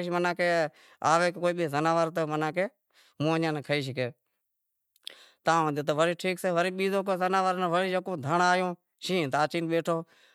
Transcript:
مناں کہے آوے کوئی تو زناور تو مانں کہے موں ایئاں ناں کھئیش۔ تاں تو ٹھیک سے ورے بیزو جناور بیزو یکو دھنڑ آیو شینہں تو آچے اتے ئی بیٹھو